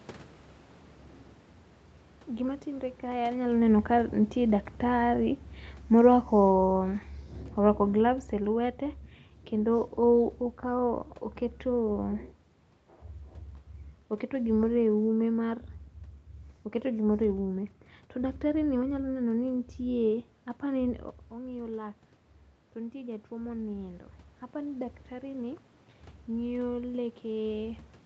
Gima timre kae anyalo neno ka nitie daktari morwako gloves e lwete kendo okao, oketo, oketo gimoro e ume mar, oketo gimoro e ume . To daktari ni unyalo neno ni nitie, apani ongiyo lak to nitie jatuo ma onindo, apani cs]daktari ni ngiyo leke